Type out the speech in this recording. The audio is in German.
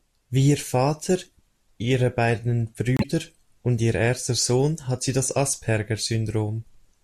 Wie ihr Vater, ihre beiden Brüder und ihr erster Sohn hat sie das Asperger-Syndrom.